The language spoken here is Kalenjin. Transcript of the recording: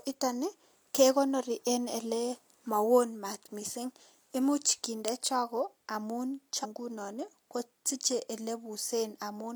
Koroiton ii kekonori en ile mowon maat missing' imuch kinde chogo amun ngunon ii ko siche ilebusen amun